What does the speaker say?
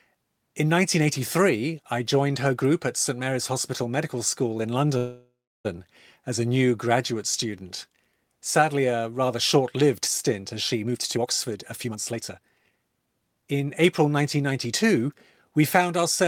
In 1983, I joined her group at St Mary's Hospital Medical School in London as a new graduate student. Sadly, a rather short lived stint as she moved to Oxford a few months later. In April 1992, we found